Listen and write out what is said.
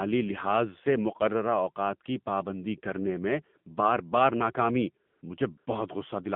لحاظ سے مقررہ اوقات کی پابندی کرنے میں بار بار ناکامی مجھے بہت غصہ